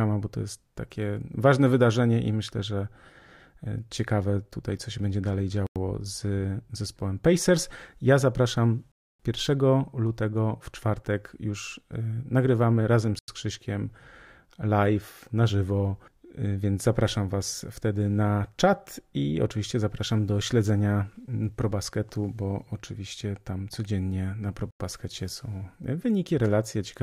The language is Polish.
bo to jest takie ważne wydarzenie i myślę, że y, ciekawe tutaj, co się będzie dalej działo z zespołem Pacers. Ja zapraszam 1 lutego w czwartek. Już nagrywamy razem z Krzyśkiem live na żywo Y, więc zapraszam Was wtedy na czat i oczywiście zapraszam do śledzenia mm, probasketu, bo oczywiście tam codziennie na probaskecie są wyniki, relacje, ciekawe